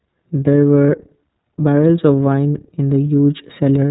there were barrels of wine in the huge cellar